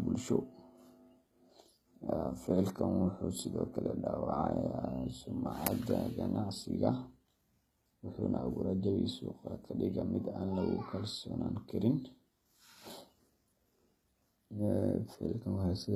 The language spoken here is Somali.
bulsho. Ficilkan wuxuu sidoo kale dhaawacayaa sumcadda ganacsiga, wuxuuna abuuraa jawi suuqa ka dhiga mid aan lagu kalsoonaan karin.